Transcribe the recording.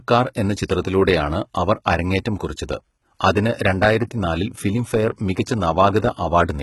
car എന്ന ചിത്രത്തിലൂടെയാണ് അവർ അരങ്ങേറ്റം കുറിച്ചത്, അതിന് രണ്ടായിരത്തി നാലിൽ ഫിലിംഫെയർ മികച്ച നവാഗത അവാഡ്